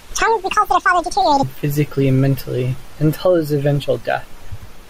Chang recalls that her father deteriorated physically and mentally, until his eventual death.